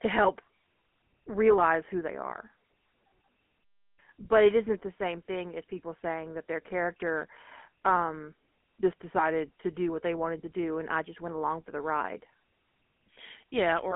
to help realize who they are. But it isn't the same thing as people saying that their character um, just decided to do what they wanted to do and I just went along for the ride. Yeah, or